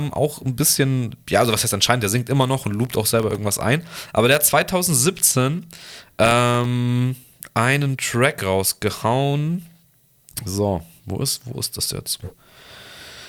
auch ein bisschen, ja, also was heißt anscheinend, der singt immer noch und loopt auch selber irgendwas ein. Aber der hat 2017 ähm, einen Track rausgehauen. So, wo ist, wo ist das jetzt?